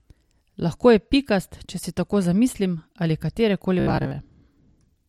Lahko je pikast, če si tako zamislim, ali katere koli barve.